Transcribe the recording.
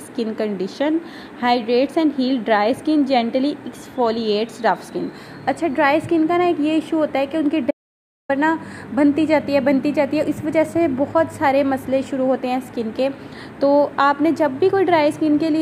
skin condition hydrates and heal dry skin gently exfoliates rough skin अच्छा dry skin का ना एक ये इशू होता है कि उनकी डेड ऊपर ना बनती जाती है बनती जाती है इस वजह से बहुत सारे मसले शुरू होते हैं स्किन के तो आपने जब भी कोई ड्राई स्किन के